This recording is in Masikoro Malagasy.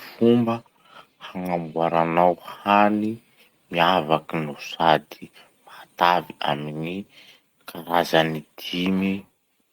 fomba hagnamboaranao hany miavaky no sady matavy amin'ny karazany dimy